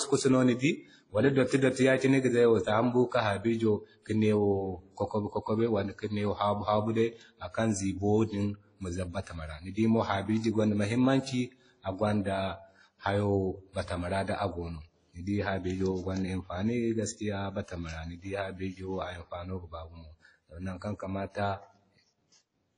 kusa-kusa no ni di wala datti-datti yakine niga ne ima sambu ki kaa habirjo ki newo kwakwabe day yakine wala ki newo habu habu day yakine akan zibo din ma zabu batama ra. Ni dii mo habirji gwand muhimmanci agwanda hayo batama ra da gono, ni dii habirji wo agwanda imfani gaskiya batama ra, ni dii habirji wo a imfano ga baa gumo, wala nan kan kamata.